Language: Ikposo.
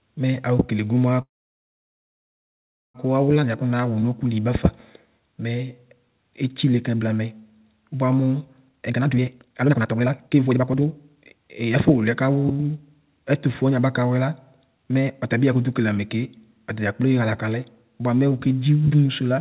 mɛ aokelego muaku awulani akɔnaawu nɔkuli bafa mɛ tsile kɛ blame. Buamu ɛga naduyɛ, aloɛma konatuɔɣlɔɛ la, kevuediɛ bukɔdu ɛfululuiɛ kawu ɛtufueani abakawue la mɛ ǝtabi, yakatu keleamɛ ke. Atadzakploiɣa la kalɛ; buamɛ wukedzi udunu su la,